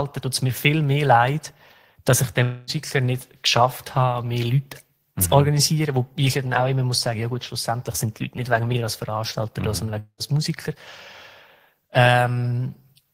tut es mir viel mehr leid, dass ich den Musiker nicht geschafft habe, mehr Leute mhm. zu organisieren. Wobei ich dann auch immer muss sagen, ja gut, schlussendlich sind die Leute nicht wegen mir als Veranstalter mhm. da, sondern wegen als Musiker. Ähm,